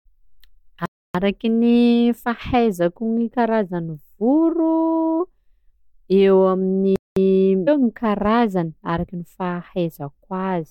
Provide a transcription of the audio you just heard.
Araky ny fahaizako gny karazan'ny voro eo amin'ny eo gny karazany araky ny fahaizako azy.